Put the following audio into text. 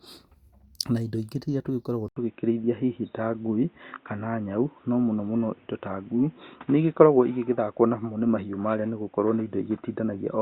na indo iria rĩngĩ tũngĩkorwo tũkĩrĩthia hihi ta ngui, kana nyau, no mũno mũno indo ta ngui ,nĩ igĩkoragwo igĩthakwo nacio nĩ mahiũ marĩa, nĩgũkowro nĩ igĩtindanagia hamwe,